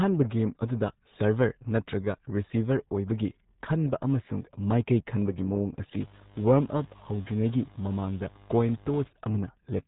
ꯑꯍꯥꯟꯕ ꯒꯦꯝ ꯑꯗꯨꯗ ꯁꯔꯚꯔ ꯅꯠꯇ꯭ꯔꯒ ꯔꯤꯁꯤꯚꯔ ꯑꯣꯏꯕꯒꯤ ꯈꯟꯕ ꯑꯃꯁꯨꯡ ꯃꯥꯏꯀꯩ ꯈꯟꯕꯒꯤ ꯃꯋꯣꯡ ꯑꯁꯤ ꯋꯥꯔꯝ ꯑꯞ ꯍꯧꯗ꯭ꯔꯤꯉꯩꯒꯤ ꯃꯃꯥꯡꯗ ꯀꯣꯏꯟ ꯇꯣꯁ ꯑꯃꯅ